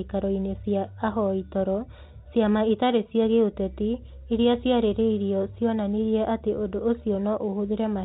ciikaro-inĩ cia ahoi toro, ciama itarĩ cia gĩũteti iria ciaririo cionanirie atĩ ũndũ ũcio no ũhũthĩre